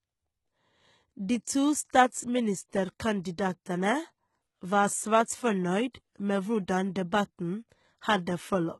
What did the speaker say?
De to statsministerkandidatene var svært fornøyd med hvordan debatten hadde forløpt.